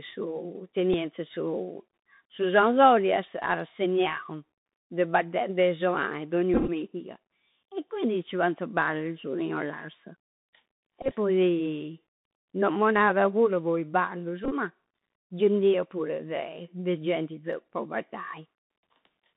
su tenienta su soadori esti rasseganau de badda. De sonai dogna omminiga. E quindi ci fuanta ballusu i Ollasta. E poi no monada pura po i ballusu, mah! Già di eu pura de genti po baddai.